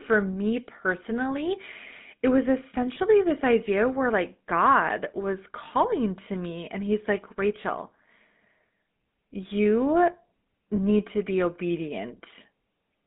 for me personally, it was essentially this idea where like God was calling to me and he's like, Rachel, you need to be obedient,